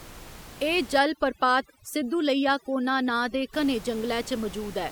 एह्‌‌ जलप्रपात सिद्दुलैया कोना नांऽ दे घने जंगलै च मजूद ऐ।